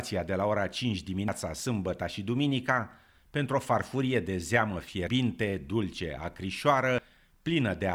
de la ora 5 dimineața, sâmbăta și duminica, pentru o farfurie de zeamă fierbinte, dulce, acrișoară, plină de